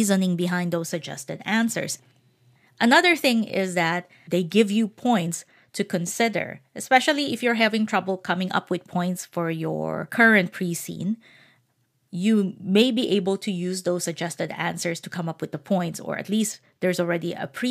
reasoning behind those suggested answers. Another thing is that they give you points to consider, especially if you're having trouble coming up with points for your current pre seen. You may be able to use those suggested answers to come up with the points, or at least there's already a